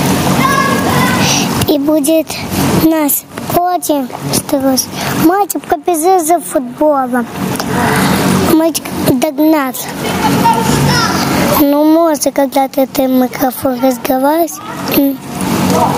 И будет нас очень струс. Мальчик побежал за футболом. Мальчик догнал. Ну, можно, когда ты ты микрофон разговариваешь.